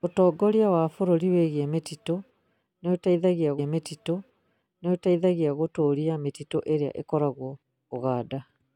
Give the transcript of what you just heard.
Ũtongoria wa bũrũri wĩgiĩ mĩtitũ nĩ ũteithagia gũtũria mĩtitu ĩrĩa ĩkoragwo Uganda